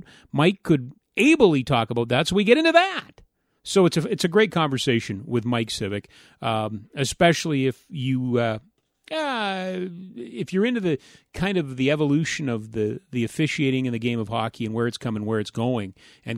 Mike could ably talk about that. So we get into that. So it's a it's a great conversation with Mike Cvik, um, especially if you uh, uh, if you're into the kind of the evolution of the the officiating in the game of hockey and where it's coming, where it's going, and